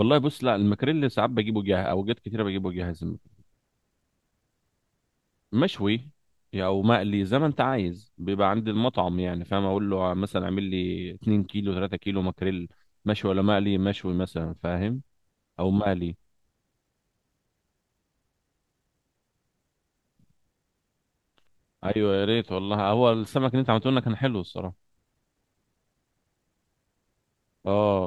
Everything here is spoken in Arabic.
والله بص لا المكريل ساعات بجيبه جاهز اوجات كتيره بجيبه جاهز مشوي يعني او مقلي زي ما انت عايز بيبقى عند المطعم يعني فاهم اقول له مثلا اعمل لي 2 كيلو 3 كيلو مكريل مشوي ولا مقلي مشوي مثلا فاهم او مقلي ايوه يا ريت والله هو السمك اللي انت عملته لنا كان حلو الصراحه اه